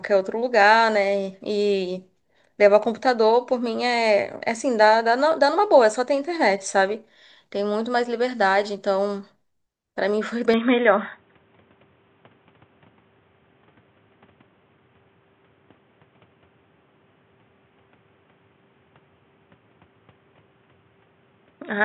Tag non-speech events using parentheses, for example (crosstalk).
qualquer outro lugar, né? E levar o computador, por mim, é, é assim, dá, dá, nu- dá numa boa, é só ter internet, sabe? Tem muito mais liberdade, então, pra mim (laughs) foi bem melhor. Ah,